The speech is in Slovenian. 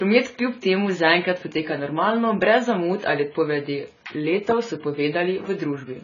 Promet kljub temu zaenkrat poteka normalno, brez zamud ali odpovedi letov, so povedali v družbi.